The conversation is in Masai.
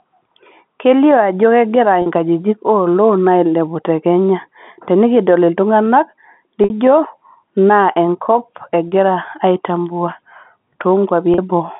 Kelio ajo kegira inkajijik oolon ailepu te kenya tenikidol itungana lijo Naenkop egirai aitambua to nkuapi e boo